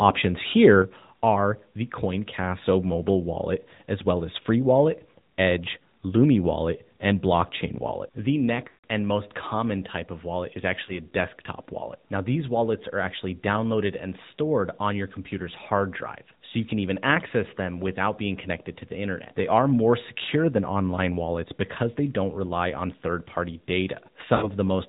options here are the Coincasso mobile wallet, as well as Free Wallet, Edge, Lumi Wallet, and blockchain wallet. The next and most common type of wallet is actually a desktop wallet. Now, these wallets are actually downloaded and stored on your computer's hard drive, so you can even access them without being connected to the internet. They are more secure than online wallets because they don't rely on third party data. Some of the most